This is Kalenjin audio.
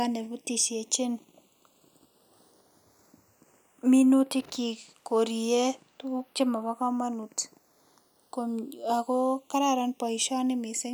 nebutisiechin minutik chi koirie tugug chemobo komonut ako gararan poisioni mising